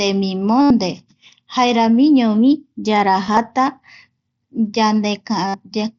temimonde, jaeramiñovi yarajata ñanekamiu